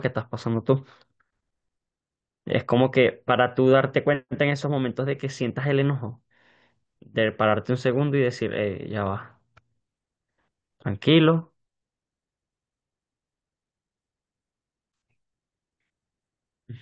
que estás pasando tú. Es como que para tú darte cuenta en esos momentos de que sientas el enojo, de pararte un segundo y decir, "Eh, ya va, tranquilo.